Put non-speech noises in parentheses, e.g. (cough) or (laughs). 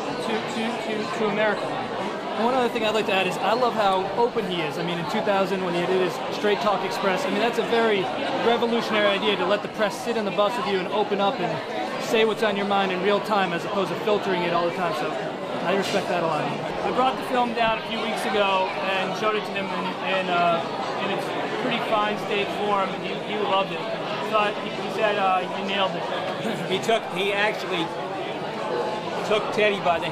to, to, to America. And one other thing I'd like to add is I love how open he is. I mean, in 2000, when he did his Straight Talk Express, I mean, that's a very revolutionary idea to let the press sit in the bus with you and open up and say what's on your mind in real time as opposed to filtering it all the time. So I respect that a lot. We brought the film down a few weeks ago and showed it to him in, in, uh, in its pretty fine state form, he, he loved it. He he, he said uh, he nailed it. (laughs) he took he actually took Teddy by the